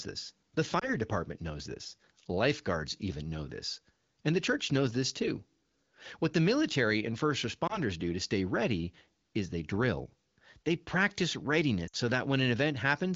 this, the fire department knows this, lifeguards even know this, and the church knows this too. What the military and first responders do to stay ready is they drill. They practice readiness so that when an event happens,